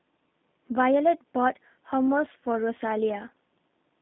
Violet bought Hummus For Rosalia